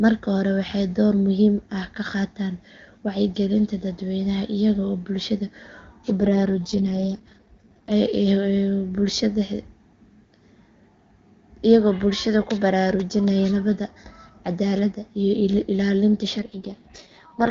Marka hore waxay door muhiim ah ka qaataan wacyigelinta dadweynaha iyaga oo bulshada ku baraarujinaya nabadda, cadaaladda iyo ilaalinta sharciga. Marka